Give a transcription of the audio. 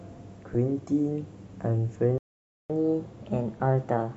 Quintin Anfernee and Arta